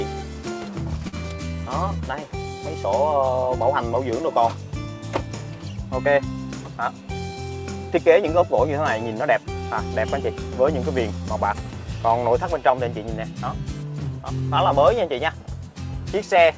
đó đây mấy sổ ờ, bảo hành bảo dưỡng đồ còn ok hả thiết kế những ốp gỗ như thế này nhìn nó đẹp à, đẹp anh chị với những cái viền màu bạc còn nội thất bên trong thì anh chị nhìn nè đó. đó khá là mới nha anh chị nha chiếc xe